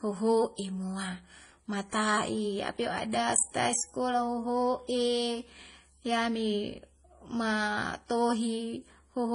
hoho'e mo a mata i api adas sitai sikola hoho'e yami ma tohi